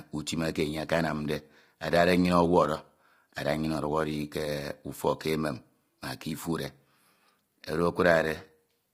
kutim eke enye akanamde adade nnyin ọwọrọ ọnyuñ adade nnyin ọdik edi ke emen ma ke iture. Oro akurade